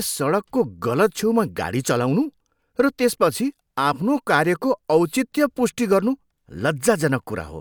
सडकको गलत छेउमा गाडी चलाउनु र त्यसपछि आफ्नो कार्यको औचित्य पुष्टि गर्नु लज्जाजनक कुरा हो।